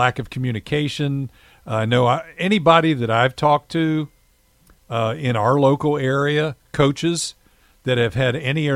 lack of communication. I know anybody that I've talked to uh, in our local area, coaches that have had any